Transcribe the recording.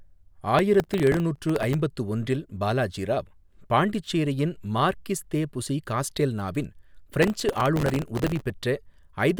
ஆயிரத்து எழுநூற்று ஐம்பத்து ஒன்றில் பாலாஜி ராவ், பாண்டிச்சேரியின் மார்க்கிஸ் தே புசி காஸ்டேல்நாவின் பிரெஞ்சு ஆளுநரின் உதவி பெற்ற